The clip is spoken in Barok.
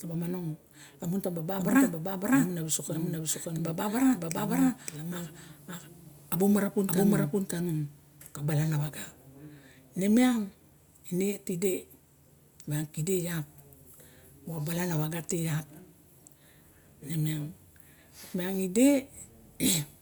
taba momonong lamun taba babarat lamun a wisok taba momonong lamun taba a bung marapun tanung ka balan wag ne miang ine tide ma kide iat moxa balana waga te iat ne miang ide